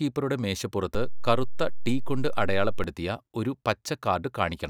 ടൈംകീപ്പറുടെ മേശപ്പുറത്ത് കറുത്ത 'ടി' കൊണ്ട് അടയാളപ്പെടുത്തിയ ഒരു പച്ച കാർഡ് കാണിക്കണം.